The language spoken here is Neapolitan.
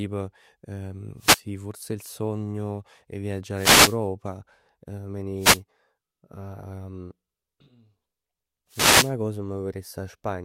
Si forse il sogno è viaggiare in Europa. 'E me ne ji. Prima cosa m' veress 'a Spagna,